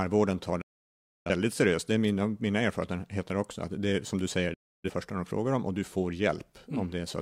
primärvården tar det väldigt seriöst. Det är mina, mina erfarenheter också. Att det som du säger, första de frågar om och du får hjälp mm. om det är så